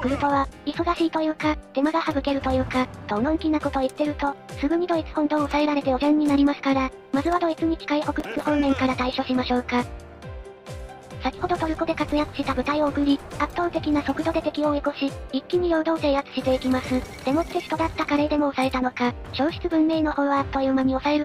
来るとは、忙しいというか、手間が省けるというか、とのんきなこと言ってると、すぐにドイツ本土を抑えられておじゃんになりますから、まずはドイツに近い北仏方面から対処しましょうか。先ほどトルコで活躍した部隊を送り、圧倒的な速度で敵を追い越し、一気に領土を制圧していきます。でもって人だったカレーでも抑えたのか、消失文明の方はあっという間に抑える